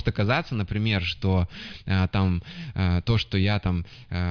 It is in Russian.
оказаться, например, что э, там э, то, что я там, э,